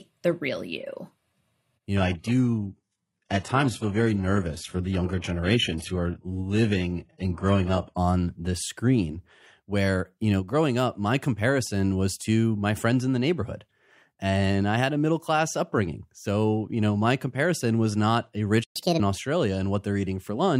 the real you you know i do at times feel very nervous for the younger generations who are living and growing up on the screen where you know growing up my comparison was to my friends in the neighborhood and I had a middle class upbringing. So, you know, my comparison was not a rich kid in Australia and what they're eating for lunch.